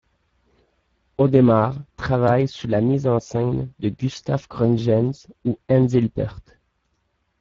Odemar travaille sous la mise en scène de Gustaf Gründgens ou Heinz Hilpert.